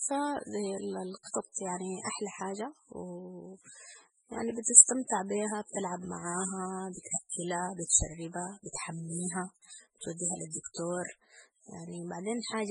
الأليفة ذي القطط يعني أحلى حاجة و يعني بتستمتع بيها وبتلعب معاها بتأكلها وبتشربها وبتحميها وبتوديها للدكتور يعني بعدين حاجة